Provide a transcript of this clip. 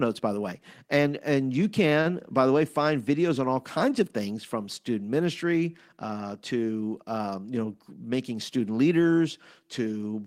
notes, by the way. And, and you can, by the way, find videos on all kinds of things from student ministry uh, to, um, you know, making student leaders to